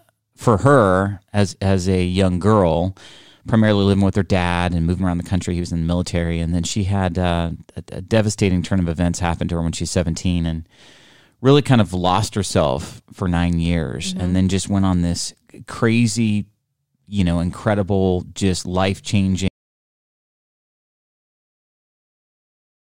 for her as as a young girl, primarily living with her dad and moving around the country. He was in the military, and then she had uh, a, a, devastating turn of events happen to her when she's 17, and really kind of lost herself for nine years, mm-hmm. and then just went on this crazy, you know, incredible, just life changing. literally